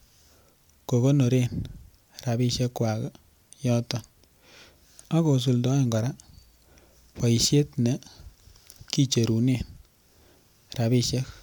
kogonoren rabisiek kwak yoton ak kosuldaen kora boisiet ne kicherunen rabisiek